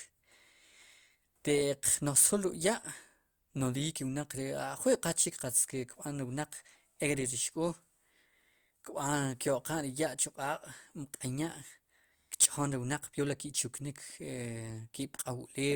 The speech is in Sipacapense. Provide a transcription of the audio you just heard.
te'qnojsjul ruk' ya' nodiiy ke wnaq ri ajwi'qachik qatz ki'kb'an ri wnaq ek' re ri xk'oo kb'aa kyo'qa'n ri ya' chuq'aaq' mq'en ya' kch'jon ri wnaq peor li ki'chuknik ki'pq'aw ulew